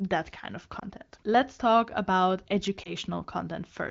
That kind of content. Let's talk about educational content first